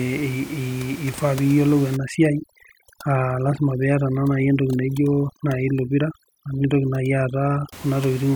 lasi.a pee iyata ilo pira. nintoki naaji aata Kuna tokitin